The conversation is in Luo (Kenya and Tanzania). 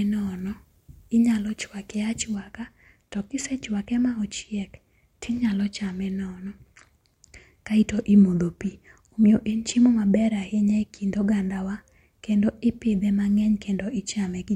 nono. Inyalo chwake achwaka to kisechweake ma ochiek tinyalo chame nono kaeto imodho pi. Omiyo en chiemo maber ahinya e kind ogandawa kendo ipidhe mang'eny kendo ichame gi